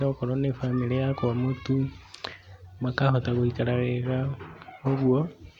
o korwo nĩ mbamĩrĩ yakwa mũtu makahota gũikara wega ũgũo